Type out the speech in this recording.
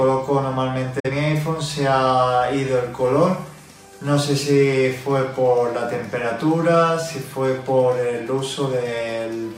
coloco normalmente mi iPhone se ha ido el color. No sé si fue por la temperatura, si fue por el uso de